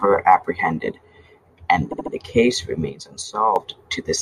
ever apprehended, and the case remains unsolved to this